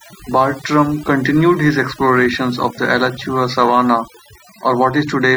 Bartram continued his explorations of the Alachua Savannah, or what is today